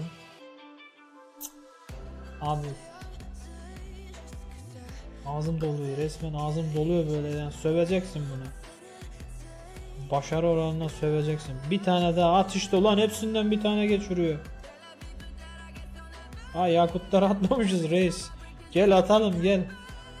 Abi. Ağzım doluyor resmen ağzım doluyor böyle yani söveceksin bunu. Başarı oranına söveceksin. Bir tane daha at işte hepsinden bir tane geçiriyor. Ha yakutları atmamışız reis. Gel atalım gel.